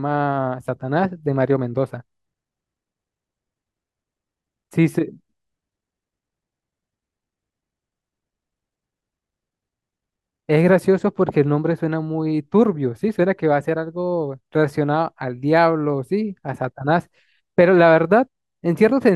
llama Satanás de Mario Mendoza. Sí, se- es gracioso porque el nombre suena muy turbio, sí, suena que va a ser algo relacionado al diablo, sí, a Satanás. Pero la verdad, en cierto